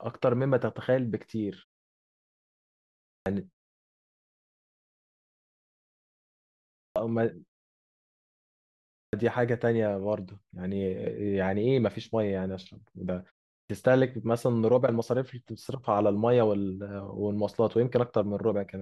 اكتر مما تتخيل بكتير يعني اه ما, دي حاجة تانية برضه يعني يعني ايه ما فيش مية يعني اشرب ده بتستهلك مثلا ربع المصاريف اللي بتصرفها على المية وال- والمواصلات ويمكن اكتر من ربع كمان